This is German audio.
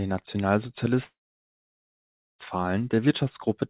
den Nationalsozialisten Westfalen der Wirtschaftsgruppe